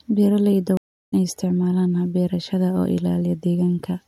Beeraleyda ay isticmaalaan habab beerashada oo ilaaliya deegaanka.